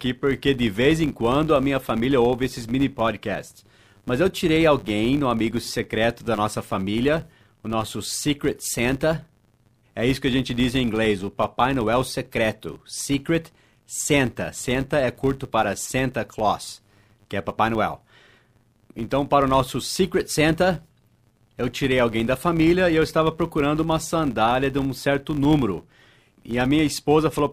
aqui porque de vez em quando a minha família ouve esses mini podcasts. Mas eu tirei alguém, um amigo secreto da nossa família, o nosso Secret Santa. É isso que a gente diz em inglês, o Papai Noel secreto, Secret Santa. Santa é curto para Santa Claus, que é Papai Noel. Então, para o nosso Secret Santa, eu tirei alguém da família e eu estava procurando uma sandália de um certo número e a minha esposa falou